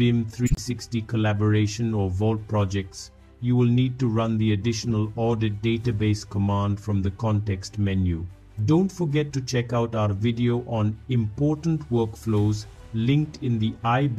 BIM 360 Collaboration or Vault projects, you will need to run the additional Audit Database command from the context menu. Don't forget to check out our video on important workflows linked in the I